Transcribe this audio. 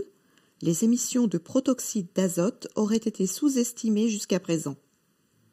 les émissions de protoxyde d'azote auraient été sous-estimées jusqu'à présent.